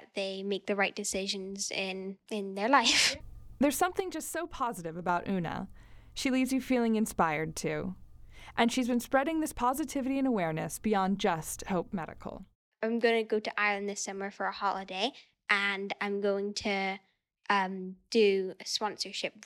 they make the right decisions in in their life. There's something just so positive about Una. She leaves you feeling inspired too. And she's been spreading this positivity and awareness beyond just Hope Medical. I'm going to go to Ireland this summer for a holiday and I'm going to um, do a sponsorship